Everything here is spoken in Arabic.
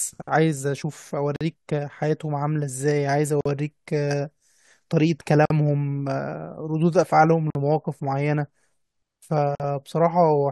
عايز اشوف اوريك حياتهم عامله ازاي عايز اوريك آه، طريقه كلامهم آه، ردود افعالهم لمواقف معينه فبصراحة هو